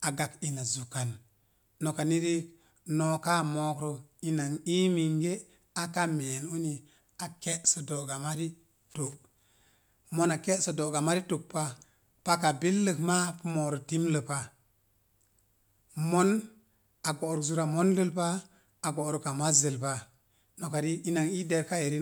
a gakp ina zukan noka ni riik no̱o̱ káá mo̱o̱krə n ii minge aka me̱a̱n unin á ke'sə do'ga mari tó mona ke'sə do'ga mari tok pa paka billək ma pu mooro pa. Mon a go'ruk zura mondo. Pa a go'ruk a mazzəl pa. noka riik ina n ii dərka erin